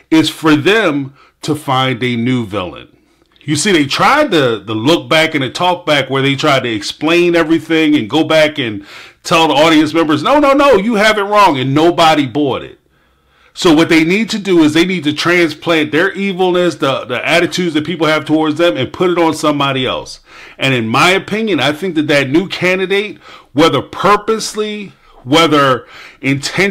is for them to find a new villain. You see, they tried the, the look back and the talk back where they tried to explain everything and go back and tell the audience members, no, no, no, you have it wrong. And nobody bought it. So what they need to do is they need to transplant their evilness, the, the attitudes that people have towards them, and put it on somebody else. And in my opinion, I think that that new candidate, whether purposely whether intentionally